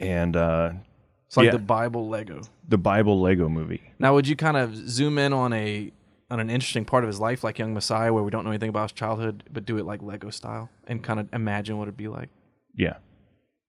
And uh, it's like yeah. the Bible Lego. The Bible Lego movie. Now, would you kind of zoom in on a on an interesting part of his life, like Young Messiah, where we don't know anything about his childhood, but do it like Lego style and kind of imagine what it'd be like. Yeah,